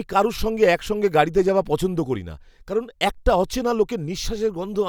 কারুর সঙ্গে একসঙ্গে গাড়িতে যাওয়া পছন্দ করিনা কারণ একটা অচেনা লোকের নিঃশ্বাসের গন্ধ